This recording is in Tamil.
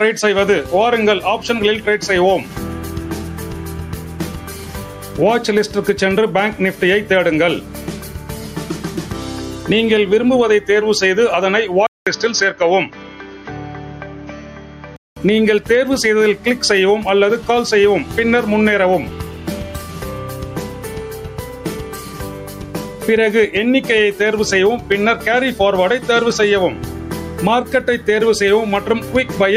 ட்ரேட் செய்வது வாருங்கள் ஆப்ஷன்களில் ட்ரேட் செய்வோம் வாட்ச் லிஸ்டிற்கு சென்று பேங்க் நிப்டியை தேடுங்கள் நீங்கள் விரும்புவதை தேர்வு செய்து அதனை வாட்ச் லிஸ்டில் சேர்க்கவும் நீங்கள் தேர்வு செய்ததில் கிளிக் செய்யவும் அல்லது கால் செய்யவும் பின்னர் முன்னேறவும் பிறகு எண்ணிக்கையை தேர்வு செய்யவும் பின்னர் கேரி ஃபார்வர்டை தேர்வு செய்யவும் மார்க்கெட்டை தேர்வு செய்யவும் மற்றும் குவிக் பையை